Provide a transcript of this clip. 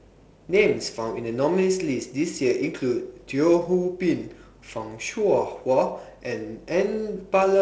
Names found in The nominees' list This Year include Teo Ho Pin fan Shao Hua and N